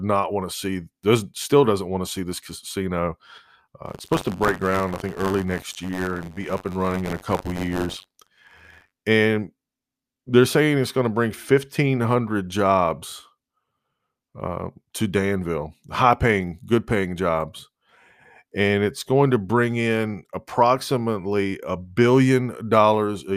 not want to see. There's still doesn't want to see this casino. Uh, it's supposed to break ground, I think, early next year and be up and running in a couple years. And they're saying it's going to bring 1,500 jobs uh, to Danville, high paying, good paying jobs. And it's going to bring in approximately a billion dollars a